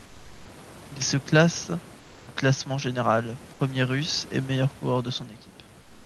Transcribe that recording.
Il se classe du classement général, premier Russe et meilleur coureur de son équipe.